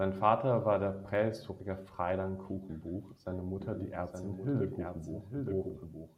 Sein Vater war der Prähistoriker Freidank Kuchenbuch, seine Mutter die Ärztin Hilde Kuchenbuch, geb.